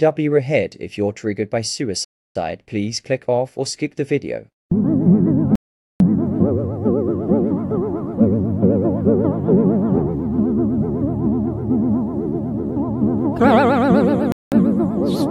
TW ahead if you're triggered by suicide, please click off or skip the video.